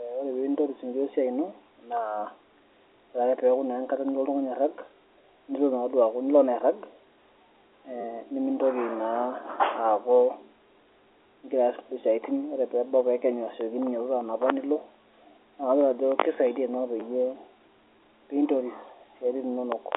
ore piintoris injio we siai ino naa yiolo ake peeku enkata nilo oltung'ani airrag naa nilo naduo aaku nilo naa airrag nemintoki naa aaku ingira aas kulie siaitin ore peebau peekenyu asioki ninyiototo anapa nilo naa kayiolo ajo kisaidaia ina peyie piintoris isiaitin inonok